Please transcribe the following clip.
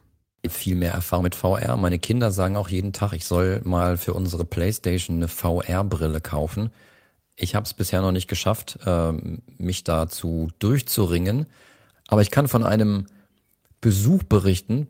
viel mehr Erfahrung mit VR. Meine Kinder sagen auch jeden Tag, ich soll mal für unsere PlayStation eine VR-Brille kaufen. Ich habe es bisher noch nicht geschafft, ähm, mich dazu durchzuringen. Aber ich kann von einem Besuch berichten